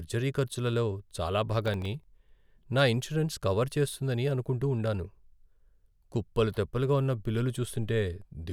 Surgery ఖర్చులలో చాలా భాగాన్ని నా ఇన్సూరెన్స్ కవర్ చేస్తుందని అనుకుంటూ ఉండాను. కుప్పలు తెప్పలుగా ఉన్న బిల్లులు చూస్తుంటే